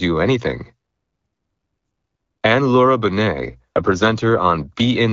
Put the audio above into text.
do anything. Anne-Laure Bonnet, a presenter on beIN